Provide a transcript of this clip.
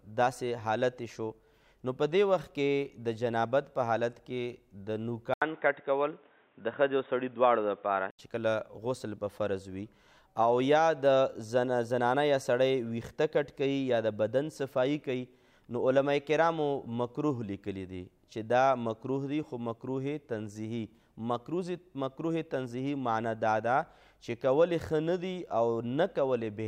داسې حالت شو نو په دې وخت کې د جنابت په حالت کې د نوکان کټ کول د ښځې او سړي دواړو لپاره چې کله غسل په فرض وي او یا د زن زنانه یا سړی ویښته کټ کوي یا د بدن صفایی کوي نو علما کرامو مکروه لیکلی دی چې دا مکروه دی خو مکروه تنزیهی مکروه مکروه تنزیهی معنی دا ده چې کول ښه نه دي او نه کول